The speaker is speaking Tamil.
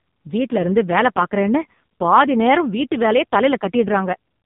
வீட்ல இருந்து வேலப் பாக்கறேன்னு பாதி நேரம் வீட்டு வேலையத் தலைல கட்டிடுறாங்க.